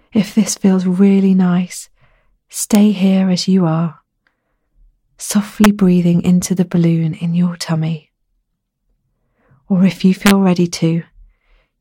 If this feels really nice, stay here as you are, softly breathing into the balloon in your tummy. Or if you feel ready to,